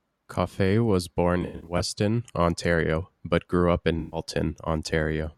Coffey was born in Weston, Ontario, but grew up in Malton, Ontario.